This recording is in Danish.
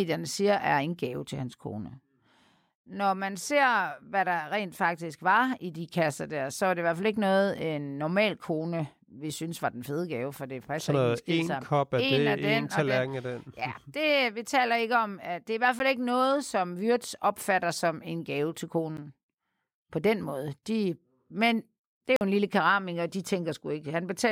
medierne siger, er en gave til hans kone. Når man ser, hvad der rent faktisk var i de kasser der, så er det i hvert fald ikke noget, en normal kone vi synes var den fede gave, for det passer Sådan noget, ikke en kop af en det, af den, en tallerken af den. Ja, det, vi taler ikke om. At det er i hvert fald ikke noget, som Wirtz opfatter som en gave til konen. På den måde. De, men det er en lille keramiker, og de tænker sgu ikke. Han betaler